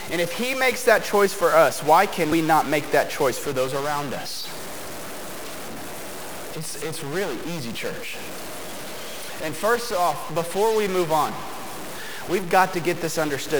And if He makes that choice for us, why can we not make that choice for those around us? It's, it's really easy, church. And first off, before we move on, we've got to get this understood.